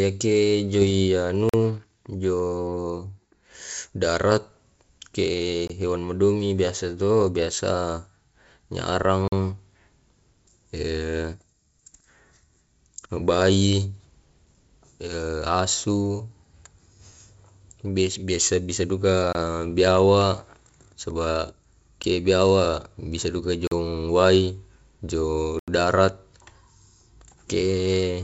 yake jo i anu jo darat yake hewan madomi biasa to biasa nyarang bai, asu, biasa bisa duka biawak saba ke biawak bisa duka jong wai jo darat ke